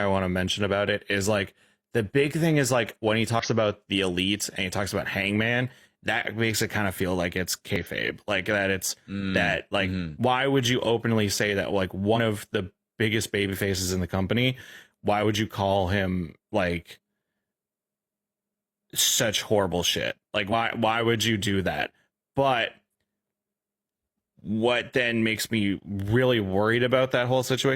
I want to mention about it is like the big thing is like when he talks about the elite and he talks about Hangman, that makes it kind of feel like it's kayfabe, like that it's mm. that like mm-hmm. why would you openly say that like one of the biggest baby faces in the company? Why would you call him like such horrible shit. Like why why would you do that? But what then makes me really worried about that whole situation